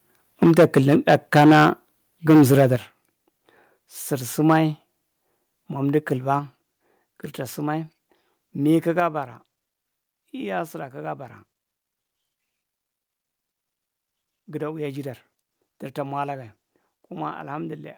emta killing tnakana gumzuradar sirmimmay momdu kulba girta simay me kugaa bara miyaye suraa kugaabara guda wiajidar darta mwalagae kuma alahamdullai